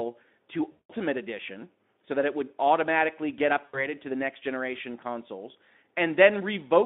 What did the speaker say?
to Ultimate Edition so that it would automatically get upgraded to the next generation consoles and then revokes